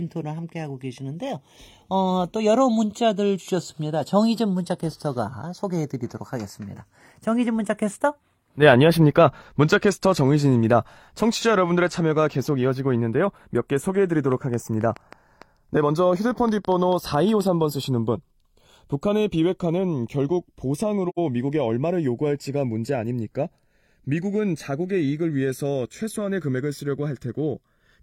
토론 함께하고 계시는데요. 어, 또 여러 문자들 주셨습니다. 정희진 문자 캐스터가 소개해 드리도록 하겠습니다. 정희진 문자 캐스터? 네, 안녕하십니까. 문자캐스터 정희진입니다. 청취자 여러분들의 참여가 계속 이어지고 있는데요. 몇 개 소개해 드리도록 하겠습니다. 네, 먼저 휴대폰 뒷번호 4253번 쓰시는 분. 북한의 비핵화는 결국 보상으로 미국에 얼마를 요구할지가 문제 아닙니까? 미국은 자국의 이익을 위해서 최소한의 금액을 쓰려고 할 테고